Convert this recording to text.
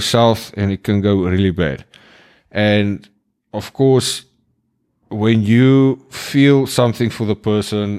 south and it can go really bad. And of course, when you feel something for the person